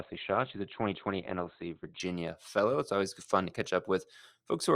Ashley Shah. She's a 2020 NLC Virginia Fellow. It's always fun to catch up with folks who are